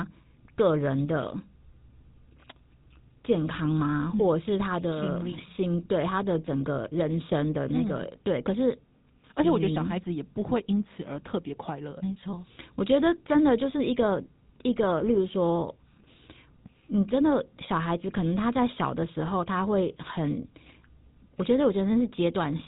个人的。健康吗？或者是他的心，对他的整个人生的那个对。可是，而且我觉得小孩子也不会因此而特别快乐。没错，我觉得真的就是一个一个，例如说，你真的小孩子，可能他在小的时候他会很，我觉得我觉得那是阶段